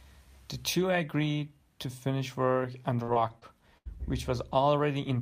The two agreed to finish work on "The Rock", which was already in